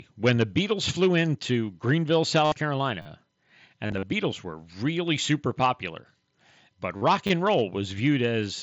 when the Beatles flew into Greenville, South Carolina, and the Beatles were really super popular, but rock and roll was viewed as